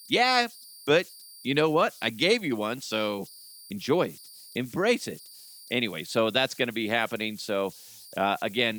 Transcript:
Yeah, but you know what? I gave you one, so enjoy it, embrace it. Anyway, so that's going to be happening. So uh, again,